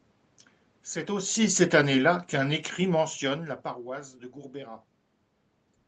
C'est aussi cette année-là qu'un écrit mentionne la paroisse de Gourbera.